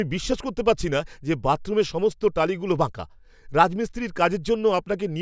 বিশ্বাস করতে পারছি না যে বাথরুমের সমস্ত টালিগুলো বাঁকা! রাজমিস্ত্রির কাজের জন্য আপনাকে